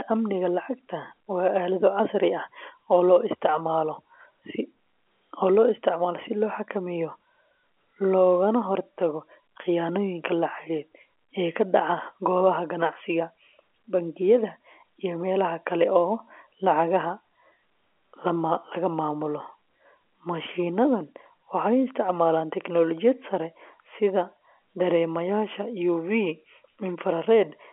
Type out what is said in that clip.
amniga lacagta waa aalado casri ah oo loo isticmaalo si loo xakameeyo loogana hortago khiyaanooyinka lacageed ee ka dhaca goobaha ganacsiga, bangiyada, iyo meelaha kale ee lacagaha la maamulo. Mashiinnadan waxay isticmaalaan teknoolojiyad sare sida dareemayaasha UV, infrared,